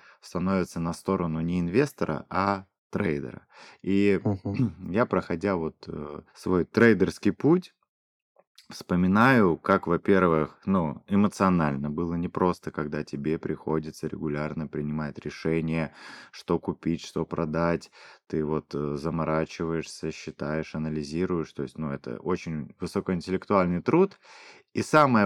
становится на сторону не инвестора, а трейдера. И uh-huh. я, проходя вот э, свой трейдерский путь, вспоминаю, как, во-первых, ну, эмоционально было непросто, когда тебе приходится регулярно принимать решение, что купить, что продать. Ты вот э, заморачиваешься, считаешь, анализируешь. То есть, ну, это очень высокоинтеллектуальный труд. И самая